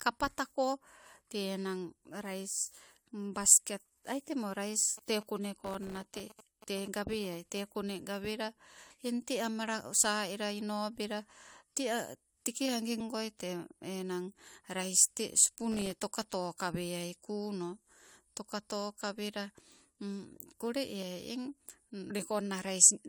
kapatako te enang rais basket ai temmo rais temmo koneko nna tee, te gaweai tee konee gawele eng ta amai saa ela inobela te a' teke agegata enangoi te enang rais te spunie toka tokaweai kuuno. Toka toka wela, kole eai eng kone konna rais